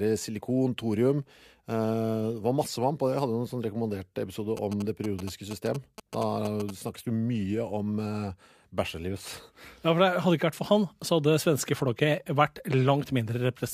silikon, thorium. Eh, det var masse mann på det. Jeg hadde en sånn rekommandert episode om det periodiske system. Da snakkes det mye om eh, bæsjelius. Ja, for det Hadde ikke vært for han, så hadde svenske flokket vært langt mindre